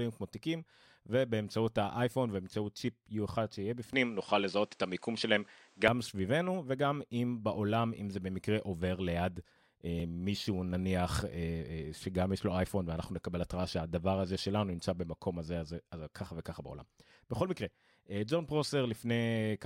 כמו תיקים, ובאמצעות האייפון ובאמצעות צ'יפ U1 שיהיה בפנים, נוכל לזהות את המיקום שלהם גם סביבנו וגם אם בעולם, אם זה במקרה עובר ליד אה, מישהו נניח אה, אה, שגם יש לו אייפון ואנחנו נקבל התראה שהדבר הזה שלנו נמצא במקום הזה אז, אז ככה וככה בעולם. בכל מקרה ג'ון פרוסר לפני